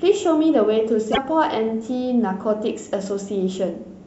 please show me the way to Singapore Anti Narcotics Association